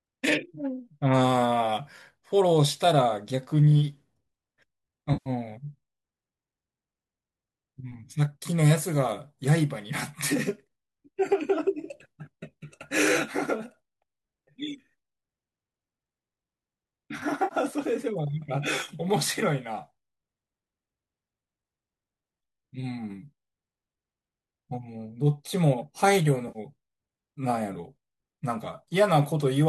ああ、フォローしたら逆に、うん、うんさっきのやつが刃になって それでもなんか面白いな。うん。うんどっちも配慮のなんやろ。なんか、嫌なこと言